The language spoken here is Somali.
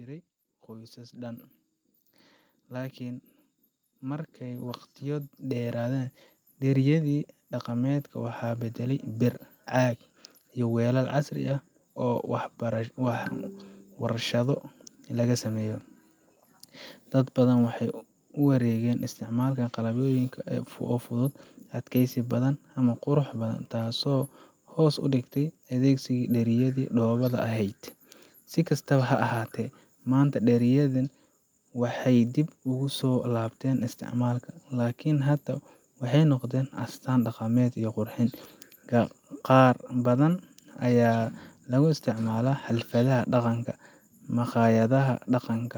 jiray qoysas dhan. Laakiin markay waqtiyo dheeraadaan, dheriyadii dhaqameed waxaa beddelay bir, caag, iyo weelal casri ah oo warshado laga sameeyo. Dad badan waxay u wareegeen isticmaalka qalabyo kale oo fudud, adkaysi badan ama qurux badan, taasoo hoos u dhigtay adeegsiga dheriyadii dhoobada ahayd. Si kastaba ha ahaatee, maanta dheriyadan waxay dib ugu soo laabteen isticmaalka laakiin hadda waxay noqdeen astaan dhaqameed iyo qurxin. Qaar badan ayaa lagu isticmaalaa xafladaha dhaqanka, makhaayadaha dhaqanka,